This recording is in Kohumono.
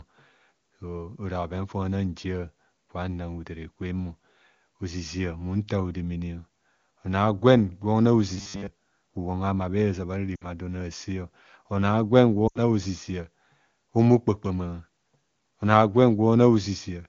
so ora bhoven da bhona njia nka nna hotere kwemo ozizia munta ho demene onor agwen gwo na ozizia bhuwong ama bhe zabho ara re adom ase onor agwen gwo na ozizia homo kpa- kpama onor agwen gwona ozizia